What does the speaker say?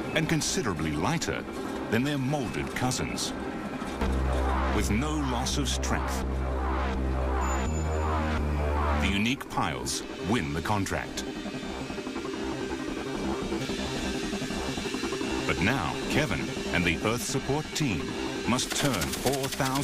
and considerably lighter than their molded cousins, with no loss of strength. The unique piles win the contract. But now, Kevin and the Earth Support team must turn 4,000